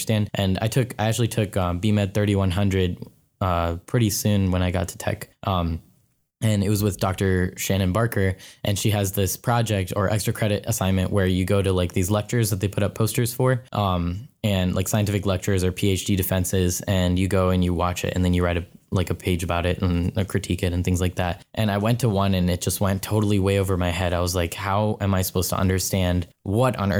understand. And I took I actually took um, BMed 3100 uh, pretty soon when I got to tech. Um, and it was with Dr. Shannon Barker, and she has this project or extra credit assignment where you go to like these lectures that they put up posters for, um, and like scientific lectures or PhD defenses, and you go and you watch it, and then you write a like a page about it and uh, critique it and things like that. And I went to one and it just went totally way over my head. I was like, how am I supposed to understand what on